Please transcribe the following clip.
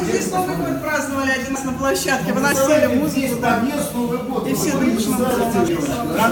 здесь Новый год праздновали раз на площадке ну, выносили музыку. Там И все дружно